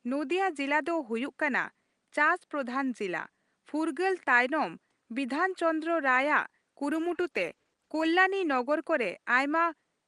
ᱱᱚᱫᱤᱭᱟ ᱡᱤᱞᱟ ᱫᱚ ᱦᱩᱭᱩᱜ ᱠᱟᱱᱟ ᱪᱟᱥ ᱯᱨᱚᱫᱷᱟᱱ ᱡᱤᱞᱟ ᱾ ᱯᱷᱩᱨᱜᱟ.ᱞ ᱛᱟᱭᱱᱚᱢ ᱵᱤᱫᱷᱟᱱᱪᱚᱱᱫᱨᱚ ᱨᱟᱭᱼᱟᱜ ᱠᱩᱨᱩᱢᱩᱴᱩ ᱛᱮ ᱠᱚᱞᱞᱟᱱᱤ ᱱᱚᱜᱚᱨ ᱠᱚᱨᱮ ᱟᱭᱢᱟ